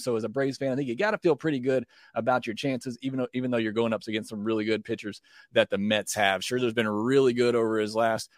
So, as a Braves fan, I think you got to feel pretty good about your chances, even though even though you're going up against some really good pitchers that the Mets have. Scherzer's been really good over his last